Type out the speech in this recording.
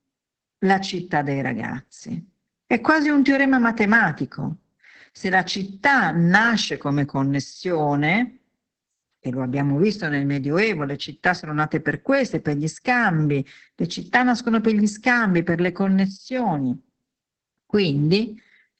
la città dei ragazzi. È quasi un teorema matematico. Se la città nasce come connessione, e lo abbiamo visto nel Medioevo, le città sono nate per questo, per gli scambi, le città nascono per gli scambi, per le connessioni. Quindi